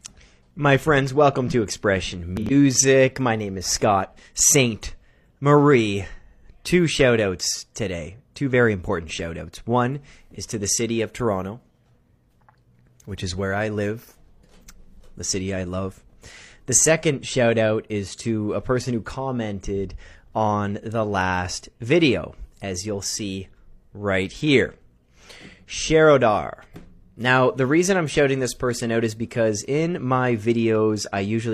My friends, welcome to Expression Music. My name is Scott Saint Marie. Two shoutouts today, two very important shoutouts. One is to the city of Toronto, which is where I live, the city I love. The second shoutout is to a person who commented on the last video, as you'll see right here. Sherodar now, the reason I'm shouting this person out is because in my videos, I usually